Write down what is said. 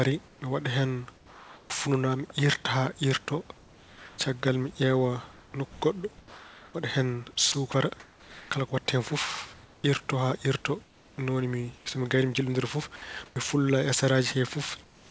fariŋ. Mi waɗa hen fununaa, mi iirta haa iirto. Caggal mi ƴeewa nokku goɗɗo mi waɗa hen suukara e kala ko waɗate hen fof. Mi iirta haa iirto. Ni woni so mi gayni mi jillondira, mi fulla e saraaji e fof